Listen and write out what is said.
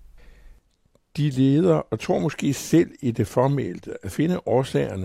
De leder og tror måske selv i det formelt at finde årsagerne